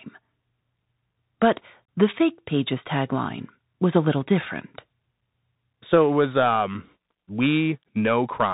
But the fake page's tagline was a little different. So it was, um, We Know Crime.